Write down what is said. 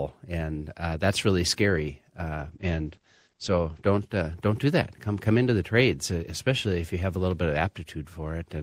and uh, that's really scary. Uh, and so don't uh, don't do that. Come come into the trades, uh, especially if you have a little bit of aptitude for it,